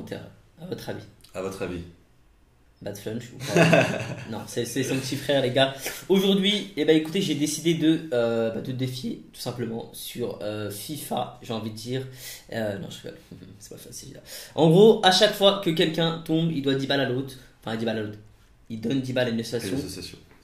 commentaires À votre avis À votre avis Batflunch ou pas Non, c'est son petit frère les gars. Aujourd'hui, et eh ben, écoutez, j'ai décidé de, euh, bah, défier tout simplement sur euh, FIFA, j'ai envie de dire. Euh, non je rigole, c'est pas facile En gros, à chaque fois que quelqu'un tombe, il doit 10 balles à l'autre, enfin 10 balles à l'autre, il donne 10 balles à une association.